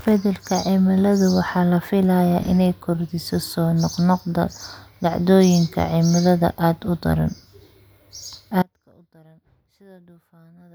Isbeddelka cimiladu waxa la filayaa inay kordhiso soo noqnoqda dhacdooyinka cimilada